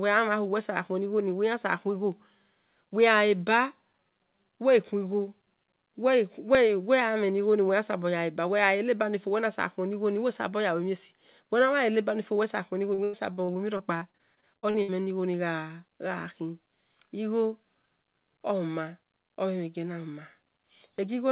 abe uwe sabo khuen gho uwe mhana leba nuwe gha mhan hahu uwi yansabor khui gho oni-emhen igho-ghakhin igho ohuma egi gho